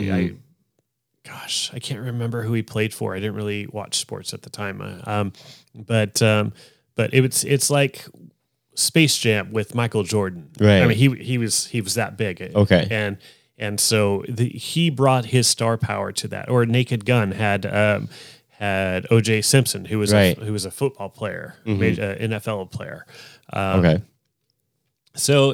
mm. I, mm-hmm. gosh, I can't remember who he played for. I didn't really watch sports at the time. Uh, um, but um, but it was it's like Space Jam with Michael Jordan. Right. I mean he he was he was that big. Okay. And and so the, he brought his star power to that. Or Naked Gun had um, had O.J. Simpson, who was right. a, who was a football player, mm-hmm. made an uh, NFL player. Um, okay. So